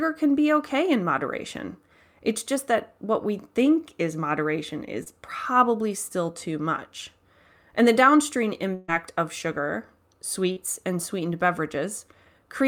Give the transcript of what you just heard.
can be okay in moderation. It's just that what we think is moderation is probably still too much. And the downstream impact of sugar, sweets, and sweetened beverages